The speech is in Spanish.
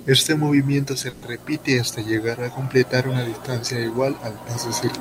Este movimiento se repite hasta llegar a completar una distancia igual al paso